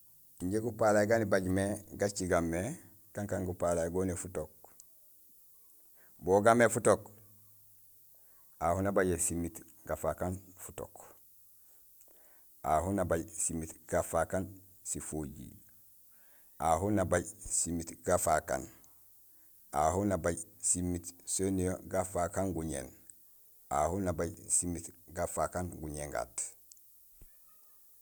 Injé gupalay gan ibaaj mé gacigaam mé kankaan gupalay goniye futook. Bugo gaamé futook, ahu nabajé simiit gafaak aan futook, ahu nabajsimiit gafaak aan sifojiir, ahu nabaj simiit gafaak aan, ahu nabaj simiit soniye gafaak aan guñéén, ahu nabaj simiit gafaak aan guñéén gaat.